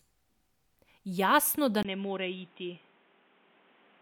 Jasno, da ne more iti.